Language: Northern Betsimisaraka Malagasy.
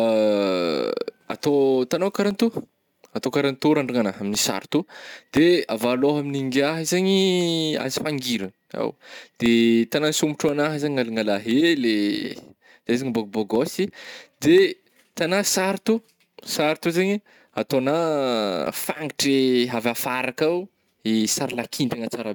Atô, itagnao ka raha to, atao ka raha to randragna agnà, amin'ny sary to, de avy alôha amin'ny ngiahy zegny aza fangiragna, ao ?de tagna sombotra agnà zany alangala hely eh, zegny zah bôg-bogôsy, de itagnà sary to, sary to zany ih, ataogna fangitry avy afara akao i sary la kintagna tsara